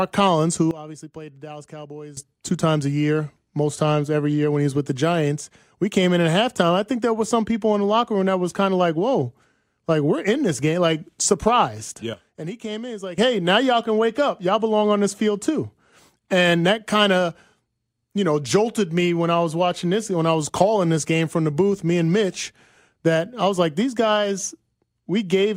Collins, who obviously played the Dallas Cowboys two times a year most times every year when he was with the Giants. We came in at halftime. I think there was some people in the locker room that was kind of like, whoa, like we're in this game, like surprised. Yeah. And he came in, he's like, hey, now y'all can wake up. Y'all belong on this field too. And that kind of, you know, jolted me when I was watching this, when I was calling this game from the booth, me and Mitch, that I was like, these guys, we gave